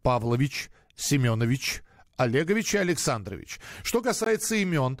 Павлович, Семенович, Олегович и Александрович. Что касается имен,